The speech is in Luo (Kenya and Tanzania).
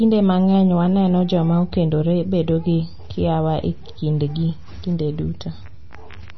kinde mang�eny waneno joma okendore bedo gi kiawa e kindgi kinde duto.